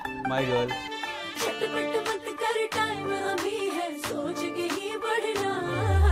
my girl.